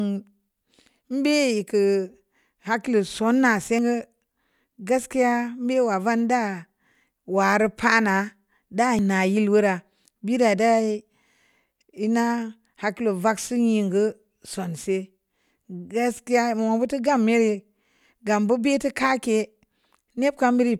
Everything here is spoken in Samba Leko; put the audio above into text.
mbe’ kə hakwleu sonna se'n gə gaskiya be’ wa va'aŋ da'a war pana da yana yeleu ra bira da'eh ina hakulu vaksi ye’ ngə sonse’ gaskiya mo'o’ mu vuto gam mai’ gam bu bi ti ka k'e'a niip kam biri